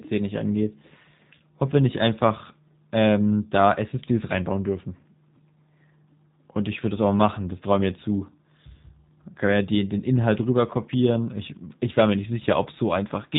PC nicht angeht, ob wir nicht einfach ähm, da SSDs reinbauen dürfen. Und ich würde das auch machen, das traue mir zu. Man kann ja die, den Inhalt rüber kopieren. Ich, ich war mir nicht sicher, ob es so einfach